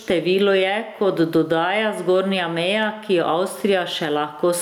število je, kot dodaja, zgornja meja, ki jo Avstrija še lahko